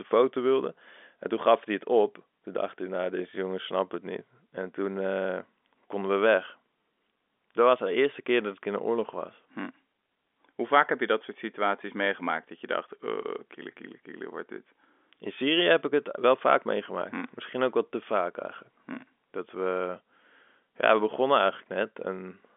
de foto wilde. En toen gaf hij het op. Toen dacht hij: nou, deze jongen snapt het niet. En toen eh, konden we weg. Dat was de eerste keer dat ik in de oorlog was. Hm. Hoe vaak heb je dat soort situaties meegemaakt dat je dacht, oh, kiele, kiele, kiele wordt dit? In Syrië heb ik het wel vaak meegemaakt. Hm. Misschien ook wat te vaak eigenlijk. Hm. Dat we, ja, we begonnen eigenlijk net en